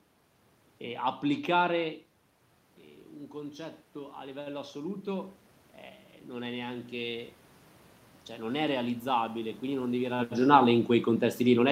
eh, applicare eh, un concetto a livello assoluto eh, non è neanche, cioè non è realizzabile, quindi non devi ragionarle in quei contesti lì, non